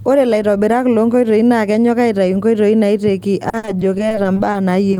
Ore laitobirak loo nkoitoi naa kenyok aitayu enkoitoi naiteki aajo keeta mbaa naaayieuni.